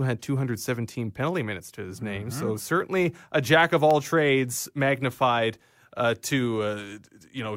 had 217 penalty minutes to his name. Mm-hmm. So certainly a jack of all trades magnified uh, to uh, you know